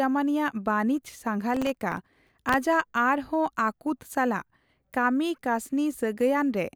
ᱟᱜ ᱵᱟᱹᱱᱤᱡᱽ ᱥᱟᱸᱜᱷᱟᱨ ᱞᱮᱠᱟ ᱟᱡᱟᱜ ᱟᱨᱦᱚᱸ ᱟᱹᱠᱩᱛ ᱥᱟᱞᱟᱜ ᱠᱟᱹᱢᱤ ᱠᱟᱹᱥᱱᱤ ᱥᱟᱹᱜᱟᱭᱟᱱᱨᱮ